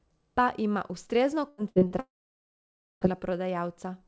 Pa ima ustrezno koncentracijo, vprašala prodajalca.